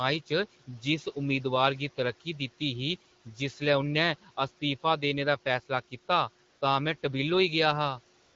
च जिस उम्मीदवार गी तरक्की दित्ती ही, जिसलै उ'न्नै अस्तीफा देने दा फैसला कीता तां में टबिल्ल होई गेआ हा।